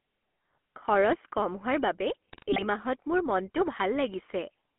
খৰচ কম হোৱাৰ বাবে এই মাহত মোৰ মনটো ভাল লাগিছে।